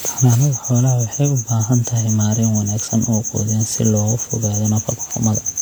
Xanaanada xoolaha waxay u baahan tahay maareyn wanaagsan oo quudin si looga fogaado nafaqo-xumada